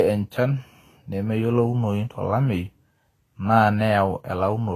enchan nemeyiolounoyu to lameyu naa neyau elaunoto